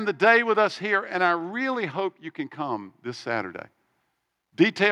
the day with us here, and I really hope you can come this Saturday. Details